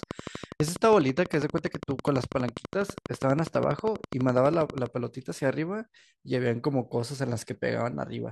Es esta bolita que haz de cuenta que tú con las palanquitas estaban hasta abajo y mandabas la, la pelotita hacia arriba y habían como cosas en las que pegaban arriba.